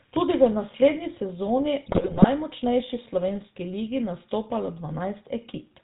Tudi v naslednji sezoni bo v najmočnejši slovenski ligi nastopalo dvanajst ekip.